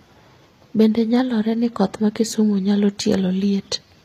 Bende nyalore ni koth ma Kisumu nyalo tielo liet